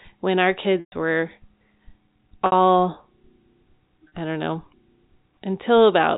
when our kids were all I don't know, until about